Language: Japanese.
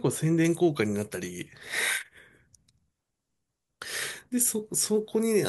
構宣伝効果になったり、で、そ、そこにね、